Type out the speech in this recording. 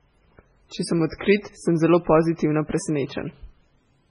Če sem odkrit, sem zelo pozitivno presenečen.